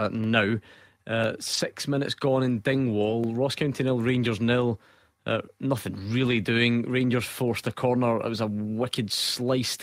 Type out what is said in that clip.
now. Uh, six minutes gone in Dingwall. Ross County nil, Rangers nil. Uh, nothing really doing. Rangers forced a corner. It was a wicked sliced